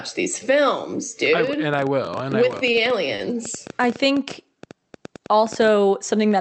these films, dude. I, and I will. And with I will. the aliens, I think. Also, something that